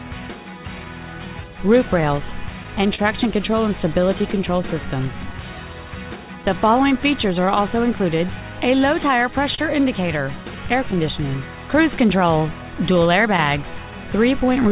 roof rails, and traction control and stability control systems. The following features are also included a low tire pressure indicator, air conditioning, cruise control, dual airbags, three point